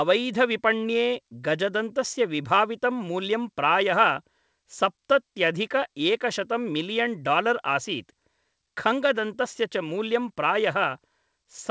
अवैधविपण्ये गजदन्तस्य विभावितं मूल्यं प्रायः सप्तत्यधिक एकशतं मिलीयन् डालर् आसीत्, खङ्गदन्तस्य च मूल्यं प्रायः